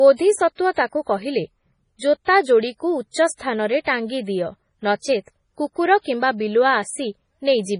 ବୋଧିସତ୍ୱ ତାକୁ କହିଲେ, ଜୋତାଯୋଡ଼ିକୁ ଉଚ୍ଚସ୍ଥାନରେ ଟାଙ୍ଗିଦିଅ, ନଚେତ୍ କୁକୁର କିମ୍ବା ବିଲୁଆ ଆସି ନେଇଯିବେ